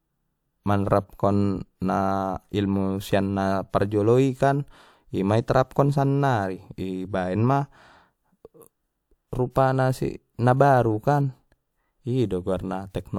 Manerapkan na ilmu sian na parjolo i kan ima i terapkon sannaei ibaen ma rupana nabaru kan i do goarna